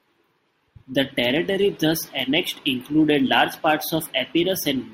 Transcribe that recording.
The territory thus annexed included large parts of Epirus and